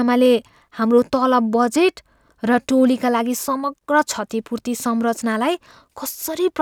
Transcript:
हाम्रो तलब बजेट र टोलीका लागि समग्र क्षतिपूर्ति संरचनालाई कसरी